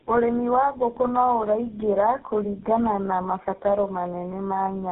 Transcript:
ũrĩmĩwa ngũkũ no ũragĩra kumana na mabataro manene ma